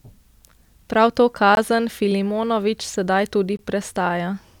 Prav to kazen Filimonović sedaj tudi prestaja.